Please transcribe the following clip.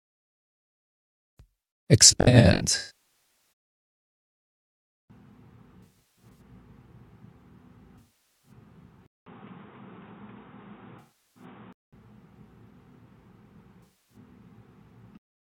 Expand